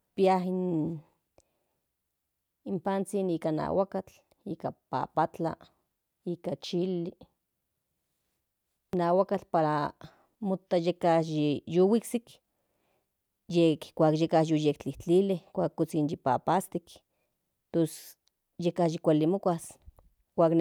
pia in panzhin nikan aguacatl nika papatla nika chili in aguacatl para yu mota yuhuiksik yek kuak yeka yu tlijtlile kuak kuzhin yi papastik tos yeka yi kuali mokuas kuak